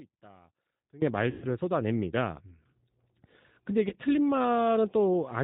있다 등의 말들을 쏟아냅니다. 근데 이게 틀린 말은 또